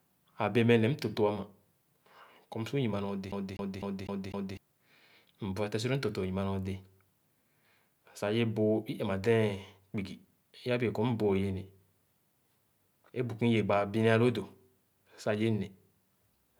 ã bẽẽ meh ne mtõtõ ãinã kɔ msu yumà nɔdẽẽ. Mbuetè su lõ mtõtõ yuma nɔdẽẽ sah yee bõõ i-émadɛ̃n kpugi é abẽẽ kɔr mbõõyé neh é bu ké i yẽ gbãã binia loo dõ sah yẽ neh.